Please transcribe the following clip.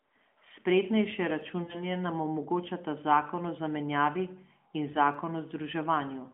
Spretnejše računanje nam omogočata zakon o zamenjavi in zakon o združevanju.